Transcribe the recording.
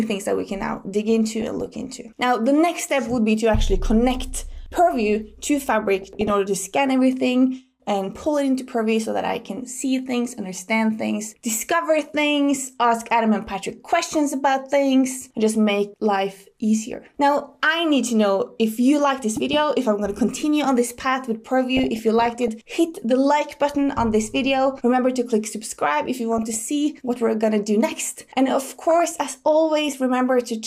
things that we can now dig into and look into. Now, the next step would be to actually connect purview to Fabric in order to scan everything and pull it into Purview so that I can see things, understand things, discover things, ask Adam and Patrick questions about things, and just make life easier. Now, I need to know if you like this video, if I'm going to continue on this path with Purview. If you liked it, hit the like button on this video. Remember to click subscribe if you want to see what we're going to do next. And of course, as always, remember to